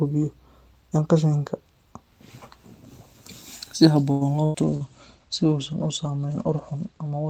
hubiyo in qashinka si habboon loo tuuro, si uusan u samayn ur xun ama